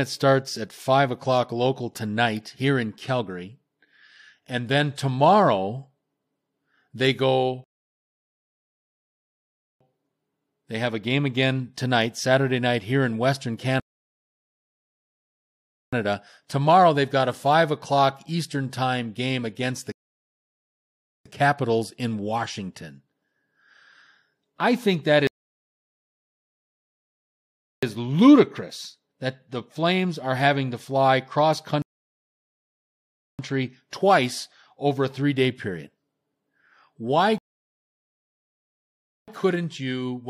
that starts at 5 o'clock local tonight here in Calgary. And then tomorrow, they go, they have a game again tonight, Saturday night here in Western Canada. Tomorrow, they've got a five o'clock Eastern time game against the Capitals in Washington. I think that is ludicrous that the Flames are having to fly cross country twice over a three day period. Why couldn't you,